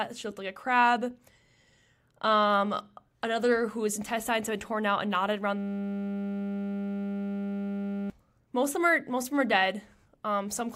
she looked like a crab. Um, another whose intestines have been torn out and knotted around most of them are most of them are dead. Um, some